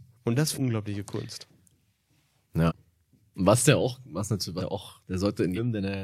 Und das unglaubliche Kunst. Ja. Was der auch, was natürlich, der auch, der sollte in Film, den er